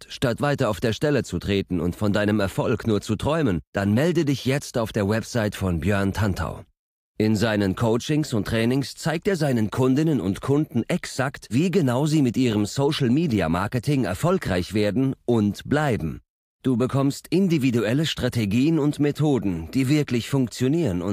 statt weiter auf der Stelle zu treten und von deinem Erfolg nur zu träumen, dann melde dich jetzt auf der Website von Björn Tantau. In seinen Coachings und Trainings zeigt er seinen Kundinnen und Kunden exakt, wie genau sie mit ihrem Social Media Marketing erfolgreich werden und bleiben. Du bekommst individuelle Strategien und Methoden, die wirklich funktionieren